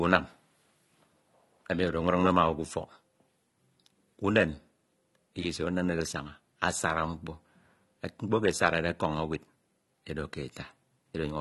unam emi ọduñde ma owu k’ufọk. Unen eyi isiere, unen oro asaña asaña mkpọ mkpo eke e sara ọkọñ ewid, edo ke e eta, edo ọnyuñ